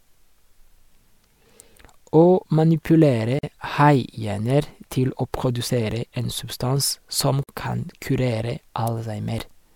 Å manipulere haihjerner til å produsere en substans som kan kurere Alzheimer.